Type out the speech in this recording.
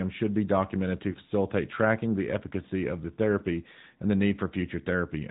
should be documented to facilitate tracking the efficacy of the therapy and the need for future therapy.